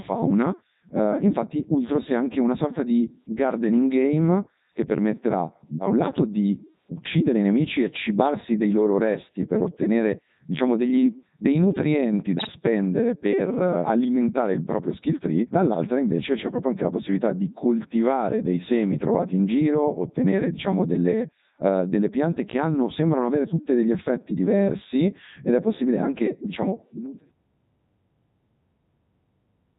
fauna. Uh, infatti, Ultros è anche una sorta di gardening game che permetterà, da un lato, di uccidere i nemici e cibarsi dei loro resti per ottenere, diciamo, degli, dei nutrienti da spendere per eh, alimentare il proprio skill tree, dall'altra invece c'è proprio anche la possibilità di coltivare dei semi trovati in giro, ottenere, diciamo, delle eh, delle piante che hanno, sembrano avere tutti degli effetti diversi ed è possibile anche, diciamo, nutrire i nemici e renderli in